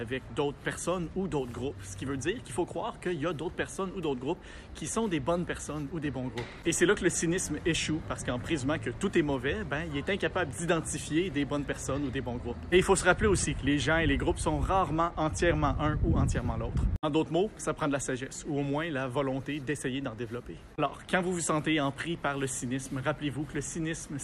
avec d'autres personnes ou d'autres groupes, ce qui veut dire qu'il faut croire qu'il y a d'autres personnes ou d'autres groupes qui sont des bonnes personnes ou des bons groupes. Et c'est là que le cynisme échoue, parce qu'en présumant que tout est mauvais, ben, il est incapable d'identifier des bonnes personnes ou des bons groupes. Et il faut se rappeler aussi que les gens et les groupes sont rarement entièrement un ou entièrement l'autre. En d'autres mots, ça prend de la sagesse ou au moins la volonté d'essayer d'en développer. Alors, quand vous vous sentez empris par le cynisme, rappelez-vous que le cynisme,